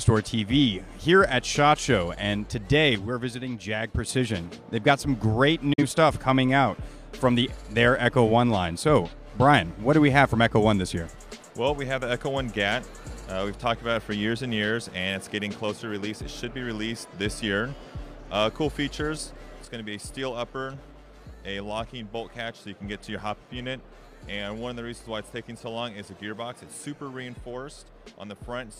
TV here at SHOT Show, and today we're visiting Jag Precision. They've got some great new stuff coming out from the their Echo One line. So, Brian, what do we have from Echo One this year? Well, we have the Echo One GAT. Uh, we've talked about it for years and years, and it's getting closer to release. It should be released this year. Uh, cool features: it's going to be a steel upper, a locking bolt catch so you can get to your hop unit. And one of the reasons why it's taking so long is the gearbox. It's super reinforced on the front, so